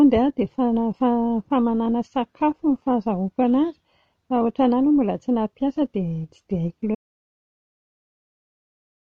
dia famanàna sakafo no fahazahoako an'azy fa ohatranà aloha mbola tsy nampiasa dia tsy dia haiko loatra azy